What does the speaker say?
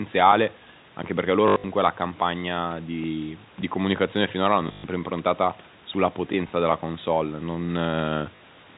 essenziale anche perché loro comunque la campagna di, di comunicazione finora l'hanno sempre improntata sulla potenza della console, non, eh,